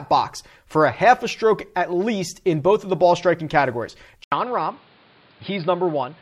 box for a half a stroke at least in both of the ball striking categories, Jon Rahm, he's number one.